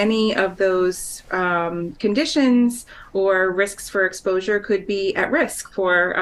any of those um, conditions or risks for exposure could be at at risk for